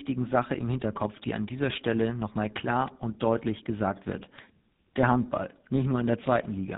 wichtigen Sache im Hinterkopf, die an dieser Stelle nochmal klar und deutlich gesagt wird. Der Handball, nicht nur in der zweiten Liga,